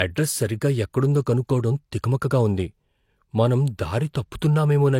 Address సరిగ్గా ఎక్కడుందో కనుక్కోవడం తికమకగా ఉంది. మనం దారి తప్పుతున్నామేమోనని